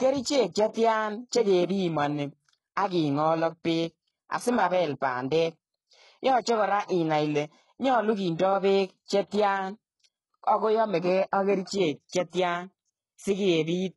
kerichek chetian, chekepimoni ak kingool ak beek. Asimabeel bandek, yoche kora inai Ile nyolu kindoo berk Che tian, akoyomegee ak kerichek chetian sikebiit